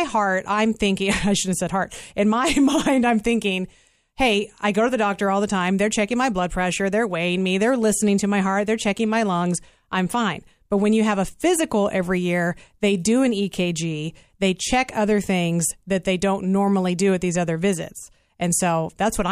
heart, I'm thinking, I shouldn't have said heart. In my mind, I'm thinking, hey, I go to the doctor all the time. They're checking my blood pressure. They're weighing me. They're listening to my heart. They're checking my lungs. I'm fine. But when you have a physical every year, they do an EKG. They check other things that they don't normally do at these other visits. And so that's what